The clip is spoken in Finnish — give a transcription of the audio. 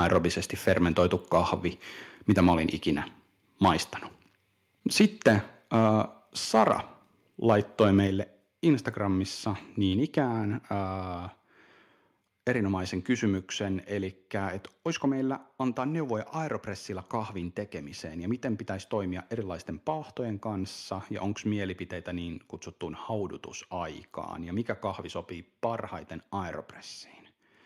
anaerobisesti fermentoitu kahvi, mitä mä olin ikinä maistanut. Sitten äh, Sara laittoi meille Instagramissa niin ikään äh, erinomaisen kysymyksen, eli että olisiko meillä antaa neuvoja aeropressilla kahvin tekemiseen ja miten pitäisi toimia erilaisten pahtojen kanssa ja onko mielipiteitä niin kutsuttuun haudutusaikaan ja mikä kahvi sopii parhaiten aeropressiin.